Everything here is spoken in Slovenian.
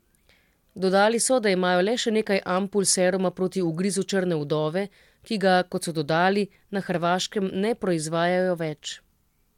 Dodali so, da imajo le še nekaj ampul seruma proti ugrizu črne vdove, ki ga, kot so dodali, na Hrvaškem ne proizvajajo več.